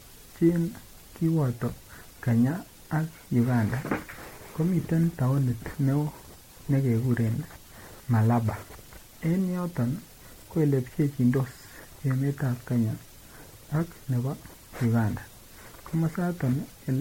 pcheen kiwoto Kenya ak Uganda ko miten taonit neo ne kekuren malaba en yoton ko olepchechindos emet ab Kenya nebo Uganda komasato Ole